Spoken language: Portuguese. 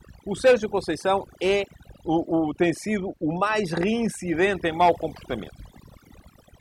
O Sérgio Conceição é... O, o, tem sido o mais reincidente em mau comportamento.